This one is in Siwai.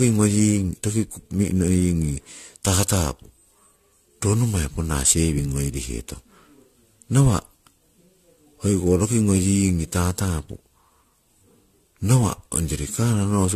ngoyingi, mi'noyingi tatapu ro nommai ponna seiwing ngoirihetong. Nawa' hoiko roki ngoyingi tatapu, nawa' ongyori kara norusu